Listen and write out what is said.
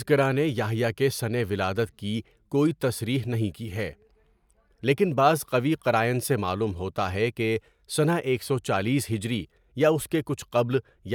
تذکرہ نے یحییٰ کے سنِ ولادت کی کوئی تصریح نہیں کی ہے، لیکن بعض قوی قرائن سے معلوم ہوتا ہے کہ سنہ ایک سو چالیس ھ یااس کے کچھ قبل